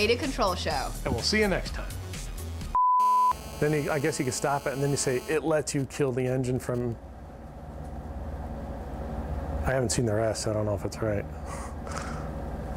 Radio Control Show. And we'll see you next time. Then you, I guess you could stop it and then you say, it lets you kill the engine from I haven't seen the rest. I don't know if it's right.